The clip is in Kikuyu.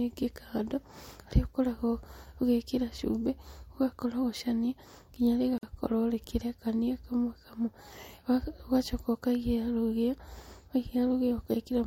ĩngĩ kando, harĩa ũkoragwo ũgĩkĩra cumbĩ, ũgakorogocania, nginya rĩgakorwo rĩkĩrekania kamwe kamwe, ũgacoka ũkaigĩrĩra rũgĩo, waigĩrĩra rũgĩo ũgekĩra